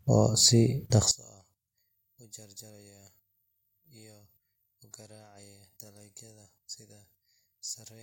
oo si dhakhso ah u jaraya iyo u garaacaya dalagyada sida sarreenka,